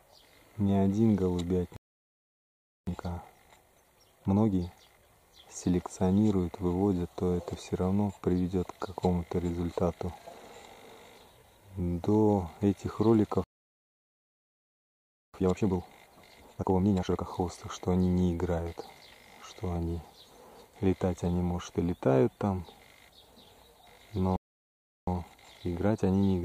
не один голубятник, а многие селекционируют, выводят, то это все равно приведет к какому-то результату. До этих роликов я вообще был такого мнения о широкохвостах, что они не играют, что они летать они, может, и летают там, но играть они не